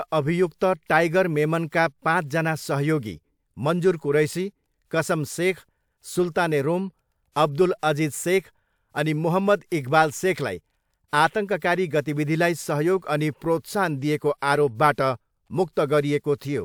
अभियुक्त टाइगर मेमनका पाँचजना सहयोगी, मन्जुर कुरैसी, कसम सेख, सुल्तान ए रोम, अब्दुल अजिज सेख अनि मोहम्मद इकबाल सेखलाई आतङ्ककारी गतिविधिलाई सहयोग अनि प्रोत्साहन दिएको आरोपबाट मुक्त गरिएको थियो।